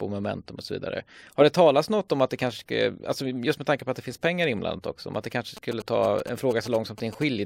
och momentum och så vidare. Har det talats något om att det kanske, alltså just med tanke på att det finns pengar inblandat också, om att det kanske skulle ta en fråga så långt som till en